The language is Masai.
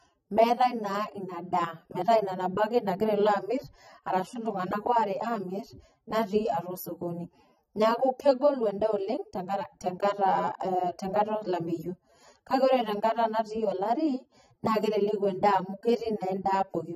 meetae naa ina daa metaa ina nabo ake nagira ilo amirr ashuu lelo aamirr natii osokoni. Neeku kegolu endaa oleng te nkata olameyu. Kake ore te nkata natii olari naa keleleku endaa amuu ketii naa endaa pooki